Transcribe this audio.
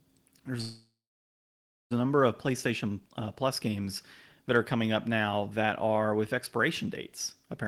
there's a number of PlayStation uh, Plus games that are coming up now that are with expiration dates,